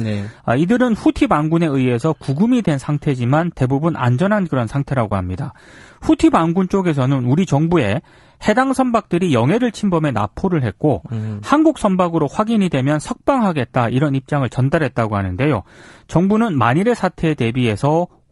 네. 아, 이들은 후티 반군에 의해서 구금이 된 상태지만 대부분 안전한 그런 상태라고 합니다. 후티 반군 쪽에서는 우리 정부에 해당 선박들이 영해를 침범해 나포를 했고 음. 한국 선박으로 확인이 되면 석방하겠다 이런 입장을 전달했다고 하는데요. 정부는 만일의 사태에 대비해서